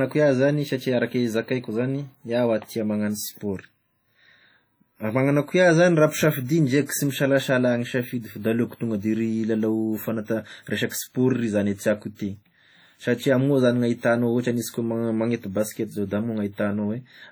akoa iaho zany satria araky zakaiko zany, iaho hoa tia magnano sport, a magnano akoa iaho zany ampiasafidiagny ndreky sy misalasala ah misafidy aleoko f'da aleoko tonga de iry lalao fanata- resaky spoty ry zagne e tiàko hintena, satria amignio ao zany gn'ahitanao ohatra izy koa ma- magnenty baskety zao da amignio gn'ahitanao hoe